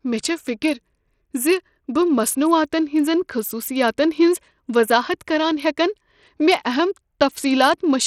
مےٚ چھ فکر ز بہٕ مصنوعاتن ہٕنٛزن خصوصیاتن ہنٛز وضاحت کران ہٮ۪کن مےٚ اہم تفصیلات مٔشِتھ